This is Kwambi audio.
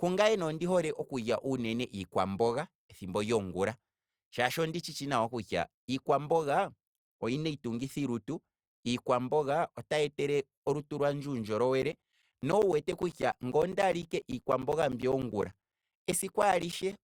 kungaye ondi hole okulya uunene iikwamboga ethimbo lyongula, shaashi ondi tshitshi nawa kutya iikwamboga oyina iitungithi lutu, iikwamboga otayi etele olutu lwandje uundjolowele, nowu wete kutya ngele ondali iikwamboga mbyoka ongula, esiku alishe